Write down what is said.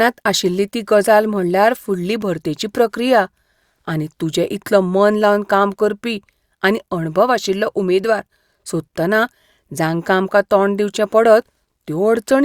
मनांत आशिल्ली ती गजाल म्हळ्यार फुडली भरतेची प्रक्रिया, आनी तुजे इतलो मन लावन काम करपी आनी अणभव आशिल्लो उमेदवार सोदतना जांकां आमकां तोंड दिवचें पडत, त्यो अडचणी.